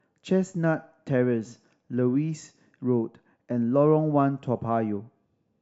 Chestnut Terrace Lewis Road and Lorong One Toa Payoh